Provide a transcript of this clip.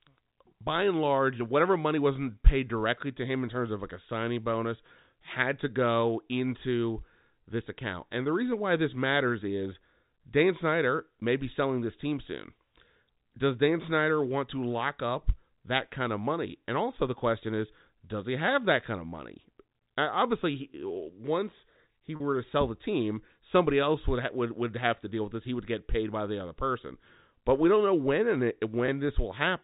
by and large, whatever money wasn't paid directly to him in terms of like a signing bonus had to go into this account. And the reason why this matters is Dan Snyder may be selling this team soon. Does Dan Snyder want to lock up? that kind of money. And also the question is, does he have that kind of money? Uh, obviously, he, once he were to sell the team, somebody else would ha- would would have to deal with this. He would get paid by the other person, but we don't know when and when this will happen.